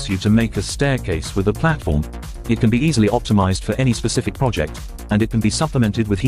you to make a staircase with a platform. It can be easily optimized for any specific project, and it can be supplemented with